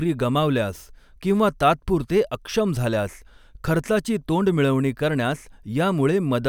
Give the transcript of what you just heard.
गमावल्यास किंवा तात्पुरते अक्षम झाल्यास खर्चाची तोंडमिळवणी करण्यास यामुळे मदत